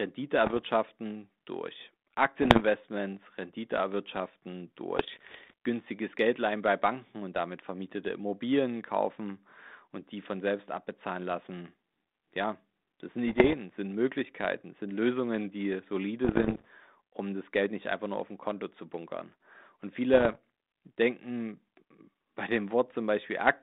Rendite erwirtschaften durch Aktieninvestments, Rendite erwirtschaften durch günstiges Geldleihen bei Banken und damit vermietete Immobilien kaufen und die von selbst abbezahlen lassen. Ja, das sind Ideen, sind Möglichkeiten, sind Lösungen, die solide sind, um das Geld nicht einfach nur auf dem Konto zu bunkern. Und viele denken bei dem Wort zum Beispiel